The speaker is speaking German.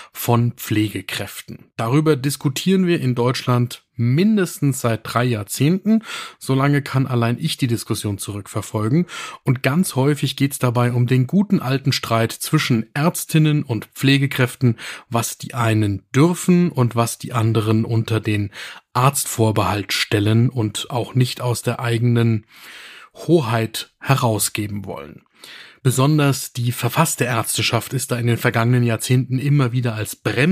von Pflegekräften. Darüber diskutieren wir in Deutschland mindestens seit drei Jahrzehnten. So lange kann allein ich die Diskussion zurückverfolgen. Und ganz häufig geht es dabei um den guten alten Streit zwischen Ärztinnen und Pflegekräften, was die einen dürfen und was die anderen unter den Arztvorbehalt stellen und auch nicht aus der eigenen Hoheit herausgeben wollen. Besonders die verfasste Ärzteschaft ist da in den vergangenen Jahrzehnten immer wieder als Bremser